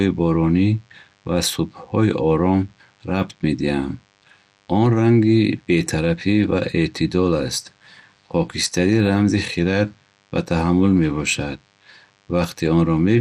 боронӣ ва субҳҳои ором рабт медиҳам. Он ранги бетарафӣ ва эътидол аст. Хокистарӣ рамзи хирад ва таҳаммул мебошад. Вақте онро